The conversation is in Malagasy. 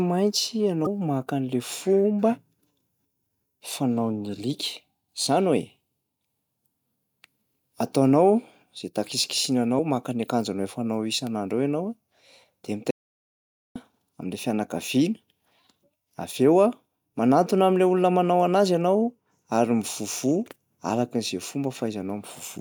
maintsy ianao maka an'lay fomba fanaon'ny alika. Zany hoe ataonao izay hitakisikisinanao maka ny akanjonao le fanao isan'andro eo ianao de am'le fianakaviana, avy eo a manantona am'lay olona manao anazy ianao ary mivovò arakin'zay fomba fahaizanao mivovò